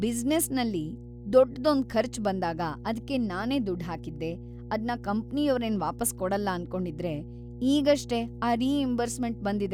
ಬಿಸ್ನೆಸ್ಸಲ್ಲಿ ದೊಡ್ದೊಂದ್ ಖರ್ಚ್‌‌ ಬಂದಾಗ ಅದ್ಕೆ ನಾನೇ ದುಡ್ ಹಾಕಿದ್ದೆ, ಅದ್ನ ಕಂಪ್ನಿಯೋರೇನು ವಾಪಸ್‌ ಕೊಡಲ್ಲ ಅನ್ಕೊಂಡಿದ್ರೆ ಈಗಷ್ಟೇ ಆ ರೀಇಂಬರ್ಸ್‌ಮೆಂಟ್‌ ಬಂದಿದೆ!